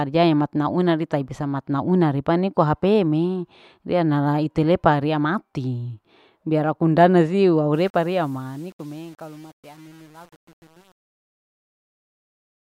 pakarjae matnauna ri taide samat nauna ripa niko hp me ria nala ite lepa ria mati biar akundana siu aurepa riama nikome kalu mate anene lago piseme pi mati adime laku mata una